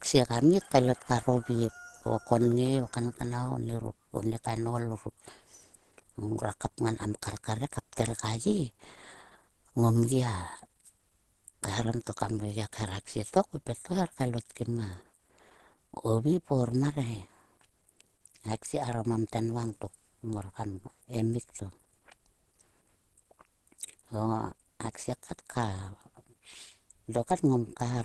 ksie ka mit elot kan o vep, o konge o kanknao onieruk, o ni kain ol ruk. Nguak kapngan kam kankar he ka pter ka ye. Ngom gia kaeharom tok kam gia kher a ksie tok pet to kaelot kim a o vep o ormar he. A ksie karo mamten vang tok mor kam emik tok. Va a ksie kat ka do kat ngom kaeharom